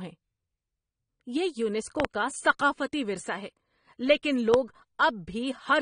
ہیں؟ یہ یونیسکو کا ثقافتی ورثہ ہے لیکن لوگ اب بھی ہر